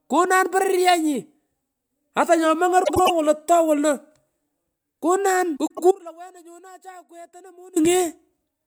kunan pororenyi iii ata nyo mongoy rongo wotogh wono kuporu rongo kunan kukar menunge